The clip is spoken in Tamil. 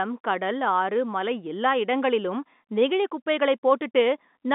கடல், ஆறு, மலை, எல்லா இடங்களிலும் நெகிழி குப்பைகளை போட்டுட்டு,